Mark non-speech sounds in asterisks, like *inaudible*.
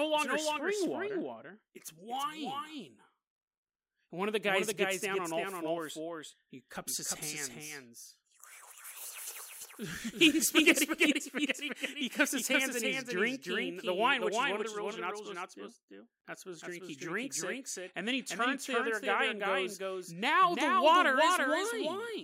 It's no longer spring water, it's wine. And one of the guys gets down on all fours. He cups his hands *laughs* eating spaghetti, *laughs* eating spaghetti. He cups his hands and he's drinking the wine, which is one of the rules you're not supposed to do. Not supposed to drink. He drinks it, and then he turns to the other guy and goes, "Now the water is wine."